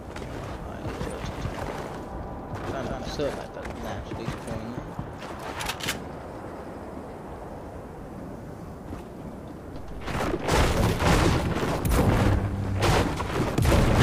still at the match at this point.